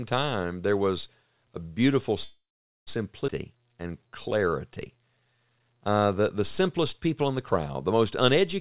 time, there was a beautiful simplicity and clarity. Uh, the, the simplest people in the crowd, the most uneducated